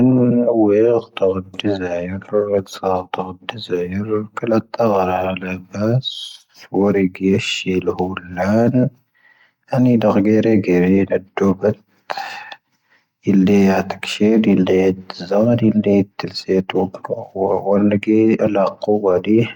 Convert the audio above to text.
ⵎⵏ ⴰⵡⴰ ⵢⴰⴳ ⵜⴰⵡⴰⴷ ⵊⵉⵣⴰⵢⵓⵔ, ⵔⴳⴰⴷ ⵙ'ⴰ ⵜⴰⵡⴰⴷ ⵊⵉⵣⴰⵢⵓⵔ, ⴽⴰⵍⴰ ⵜⴰⵡⴰⴷ ⴰ'ⵍⴰ ⴱⴰⵙ, ⴼⴰⵡⴰⵔ ⴻⴽ ⵢⴰⵙⵀ ⵙⵀⵉ ⵍⵀooⵔ ⵍⴰⵏⴰ, ⴰⵏⵉ ⴷⴰⴳⵀⴳⴻⵔⴻ ⴳⴻⵔⴻ ⵢⴰⴷ ⴰⴷⴷⵓⴱⴰⵜ, ⵉⵍⵢⴰ ⴰⵜⴰⴽⵙⵀⴻⵔⴻ ⵉⵍⵢⴰ ⴷⵀⵉⵣⴰⵎⴰⴷ ⵉⵍⵢⴰ ⵜⵉⵍⵙⴻⵜ ⵡⴰⴱⴰⴽⴰⵡⴰⵔ, ⵡⴰⵍⵏ ⴻⴽ ⵢⴰⵍⴰⴽⴰⵡⴰⴷⵉ.